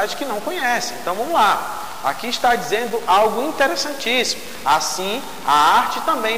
que não conhecem. Então vamos lá. Aqui está dizendo algo interessantíssimo. Assim, a arte também